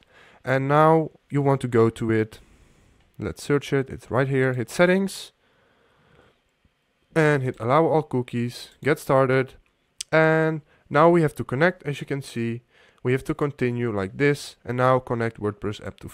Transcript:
And now you want to go to it. Let's search it. It's right here. Hit settings. And hit allow all cookies. Get started. And now we have to connect, as you can see, we have to continue like this and now connect WordPress app to